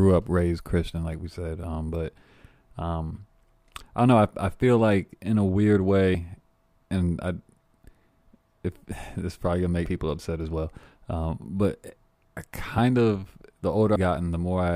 grew up raised Christian, like we said, um, but um, I don't know. I, I feel like in a weird way, and I, if this probably gonna make people upset as well, um, but I kind of the older gotten, the more I,